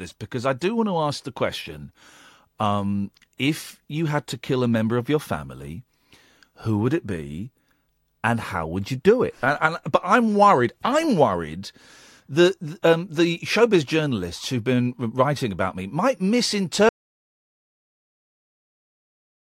this because I do want to ask the question um, if you had to kill a member of your family, who would it be and how would you do it? And, and But I'm worried. I'm worried. The um, the showbiz journalists who've been writing about me might misinterpret